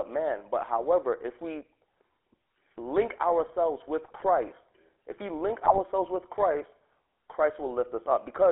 up man. But however, if we link ourselves with Christ, if we link ourselves with Christ, Christ will lift us up because